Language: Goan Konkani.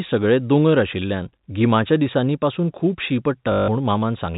सगळे दोंगर आशिल्ल्यान गिमाच्या दिसांनी पासून खूब शीं पडटा म्हूण मामान सांगलें.